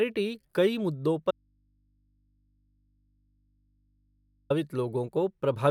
charity कई मुद्दों पर प्रभावित लोगों को प्रभावित